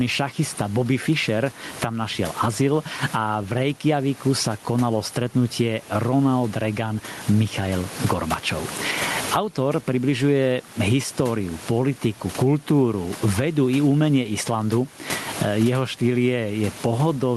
šachista Bobby Fischer tam našiel azyl a v Reykjavíku sa konalo stretnutie Ronald Reagan Michail Gorbačov. Autor približuje históriu, politiku, kultúru, vedu i umenie Islandu. E, jeho štýl je, je pohodový,